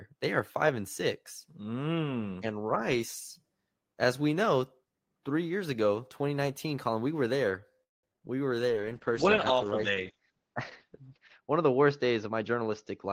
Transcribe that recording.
They are five and six. Mm. And Rice, as we know, three years ago, 2019, Colin, we were there. We were there in person. What an awful right- day. one of the worst days of my journalistic